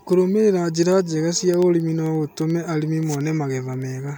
Kũrũmĩrĩra njĩra njega cia ũrĩmi no gũtũme arĩmi mone magetha mega.